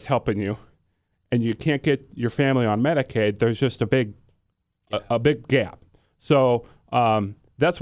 helping you, and you can't get your family on Medicaid, there's just a big a, a big gap. So um, that's